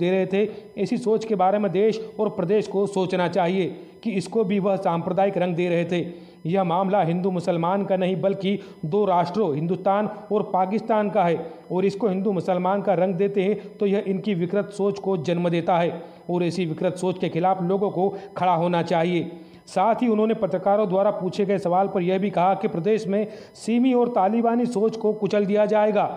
दे रहे थे ऐसी सोच के बारे में देश और प्रदेश को सोचना चाहिए कि इसको भी वह सांप्रदायिक रंग दे रहे थे यह मामला हिंदू मुसलमान का नहीं बल्कि दो राष्ट्रों हिंदुस्तान और पाकिस्तान का है और इसको हिंदू मुसलमान का रंग देते हैं तो यह इनकी विकृत सोच को जन्म देता है और इसी विकृत सोच के खिलाफ लोगों को खड़ा होना चाहिए साथ ही उन्होंने पत्रकारों द्वारा पूछे गए सवाल पर यह भी कहा कि प्रदेश में सीमी और तालिबानी सोच को कुचल दिया जाएगा